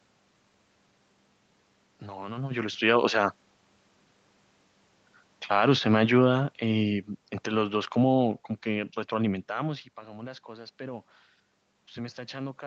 No, no, no, yo lo estoy, a- o sea, claro, usted me ayuda, eh, entre los dos como, como que retroalimentamos y pagamos las cosas, pero usted me está echando